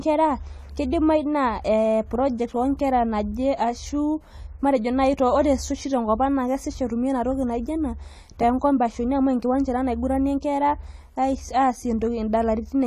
nkera, kidimayu naa project onkera naje, ashu matejo nai ore oshi tenkop ang' na kesash etumi entoki naijo ena, tenkompashoni amu enkiwanja ena naiguranie nkera, aasie idalaritin